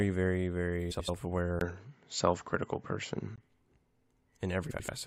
very, very self aware, self critical person in every facet